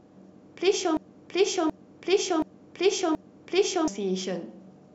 please show Association